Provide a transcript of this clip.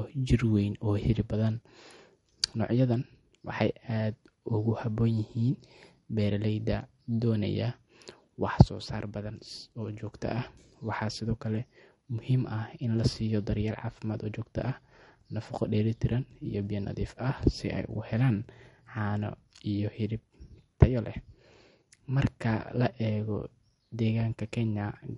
jidh weyn oo hilib badan. Noocyadan waxay aad ugu habboon yihiin beeraleyda doonaya wax-soosaar badan oo joogto ah. Waxaa sidoo kale muhiim ah in la siiyo daryeel caafimaad oo joogto ah, nafaqo dheelitiran iyo biyo nadiif ah si ay uga helaan caano iyo hilib tayo leh. Marka la eego deegaanka Kenya,